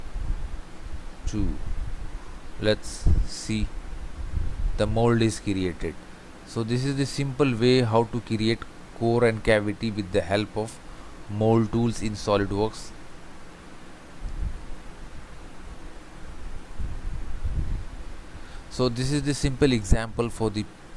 two let's see the mold is created so this is the simple way how to create core and cavity with the help of mold tools in SolidWorks so this is the simple example for the